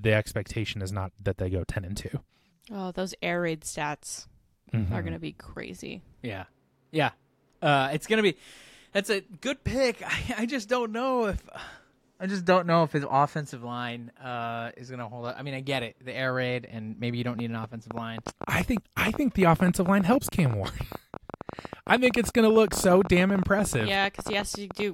expectation is not that they go ten and two. Oh, those air raid stats mm-hmm. are gonna be crazy. Yeah, yeah. Uh, it's gonna be. That's a good pick. I, I just don't know if. I just don't know if his offensive line uh, is going to hold up. I mean, I get it, the air raid, and maybe you don't need an offensive line. I think I think the offensive line helps Cam Ward. I think it's going to look so damn impressive. Yeah, because he has to do